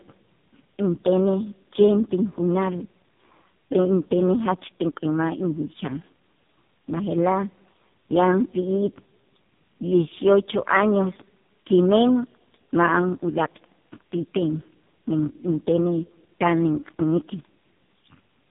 intenej chen tinjunal, intenej jach tink'ämaj inwicham, b'aje'laj yanti'ij diociocho años kimen ma'an ulaak' ti ten men intenej tan ink'ämik